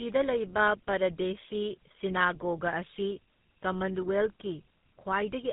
ꯀꯣꯆꯤꯗ ꯂꯩꯕ ꯄꯔꯥꯗꯦꯁꯤ ꯁꯤꯅꯥꯒꯣꯒ ꯑꯁꯤ ꯀꯃꯟꯋꯦꯜꯊꯀꯤ ꯈ꯭ꯋꯥꯏꯗꯒꯤ